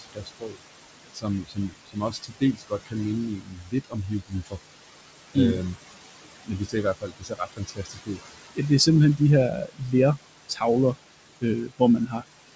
skriftsprog, som, som, som også til dels godt kan minde en lidt om hieroglyfer. Mm. Øhm, men det ser i hvert fald det ser ret fantastisk ud. Ja, det er simpelthen de her lærtavler, øh, hvor man har